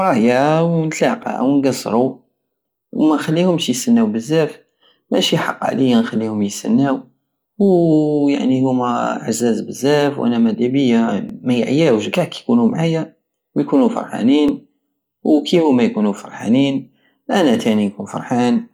مورايا ونتلاقاو ونقسرو ومنخليهمش يستناو بزاف بشب حق عليا نخليهم يسناو يعني هوما عزاز بزاف وانا مدابيا مايعياوش قع كي يكونو معايا ويكونو فؤحانين وكي هوما يكونو فرحانين انا تاني نكون فرحان